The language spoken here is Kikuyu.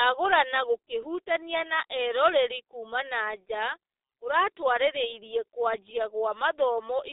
Gũcagũrana gũkĩhutanĩa na eroreri kuuma nanja kũratũarĩrĩire kũanjia kwa mathamo